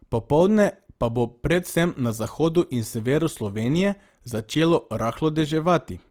Popoldne pa bo predvsem na zahodu in severu Slovenije začelo rahlo deževati.